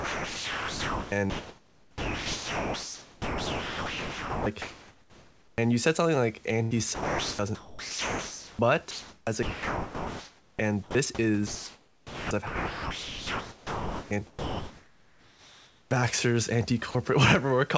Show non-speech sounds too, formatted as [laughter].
science extremism and anti-science versus anti-religion, etc. Like, and you said something like anti-science doesn't make sense, but as a counterpoint, and this is because I've had conversations with a lot of anti vaxers, anti-corporate, [laughs] whatever we're